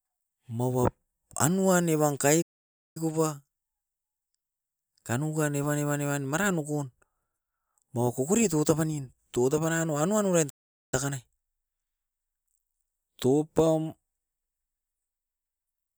maua anuan evan kaikuba kanuka evan, evan, evan maran nukun. Maua kokore toutap anin, toutap ananou ananua uruain takanai, toupam